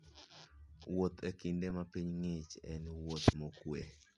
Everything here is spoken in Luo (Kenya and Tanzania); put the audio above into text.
Wuoth e kinde ma piny ng'ich en wuoth mokuwe.